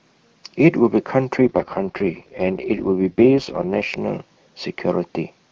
IT will be country by country and IT will be based on national security